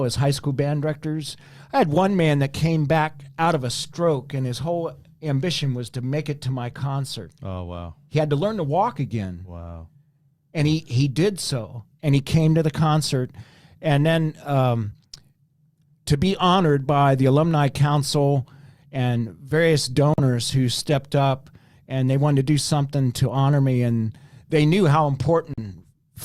as high school band directors. I had one man that came back out of a stroke, and his whole ambition was to make it to my concert. Oh, wow. He had to learn to walk again. Wow. And he, he did so, and he came to the concert. And then um, to be honored by the Alumni Council and various donors who stepped up and they wanted to do something to honor me. And they knew how important